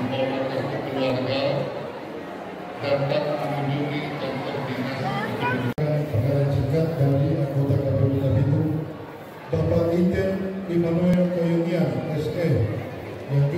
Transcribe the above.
membawakan keluarga dapat mengunjungi kantor dinas kependudukan juga dari anggota KPU itu Bapak Ijen Immanuel Koyonia SE yang